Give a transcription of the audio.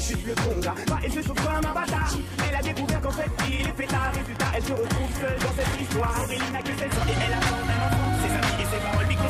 juste le conga Bah elle se sauve comme un bâtard Elle a découvert qu'en fait il est fait pétard Résultat, elle se retrouve seule dans cette histoire Aurélie n'a que 16 ans et elle attend un enfant